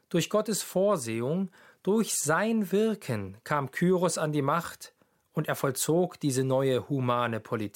Durch Gottes Vorsehung, durch sein Wirken kam Kyros an die Macht und er vollzog diese neue humane Politik.